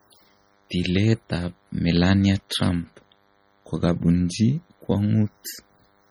"Tilet ab Melania Trump kokabunji kwong'ut"